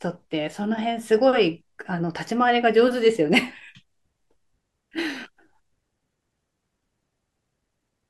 って、その辺すごいあの立ち回りが上手ですよね。